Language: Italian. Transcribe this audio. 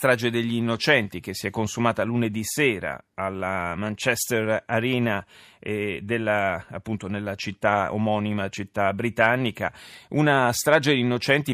strage degli innocenti che si è consumata lunedì sera alla Manchester Arena eh, della, appunto nella città omonima città britannica, una strage di innocenti